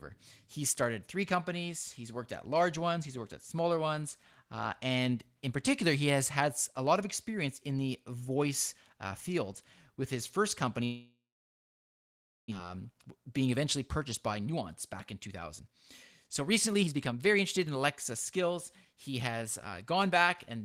He started three companies. He's worked at large ones, he's worked at smaller ones, uh, and in particular, he has had a lot of experience in the voice uh, field. With his first company, um, being eventually purchased by Nuance back in 2000. So recently, he's become very interested in Alexa skills. He has uh, gone back and